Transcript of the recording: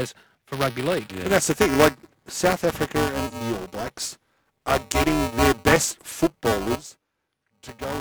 for rugby league. Yeah. And that's the thing. Like South Africa and the All Blacks are getting their best footballers to go